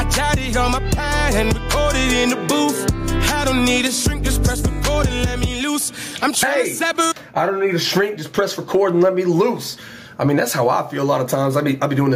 Hey, I don't need to shrink. Just press record and let me loose. I mean, that's how I feel a lot of times. I be I be doing this